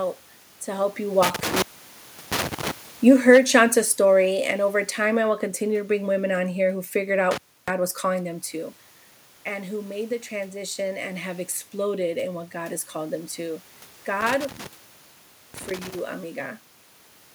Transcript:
help to help you walk You heard Shanta's story, and over time, I will continue to bring women on here who figured out God was calling them to and who made the transition and have exploded in what God has called them to. God amiga.